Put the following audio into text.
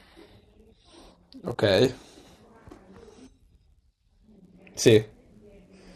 Ok. Sì.